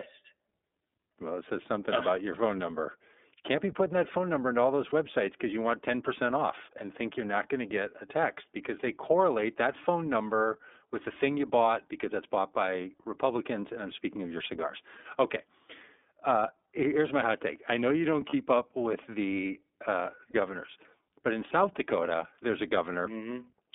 list? Well, it says something about your phone number. Can't be putting that phone number into all those websites because you want 10% off and think you're not going to get a text because they correlate that phone number with the thing you bought because that's bought by Republicans. And I'm speaking of your cigars. Okay. Uh, here's my hot take. I know you don't keep up with the uh, governors, but in South Dakota, there's a governor mm-hmm.